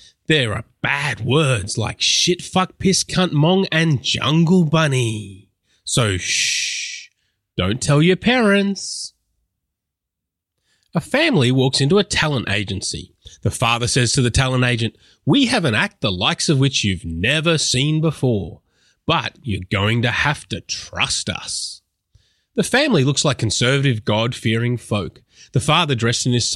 There are bad words like shit, fuck, piss, cunt, mong, and jungle bunny. So shh, don't tell your parents. A family walks into a talent agency. The father says to the talent agent, We have an act the likes of which you've never seen before, but you're going to have to trust us. The family looks like conservative, God fearing folk. The father dressed in his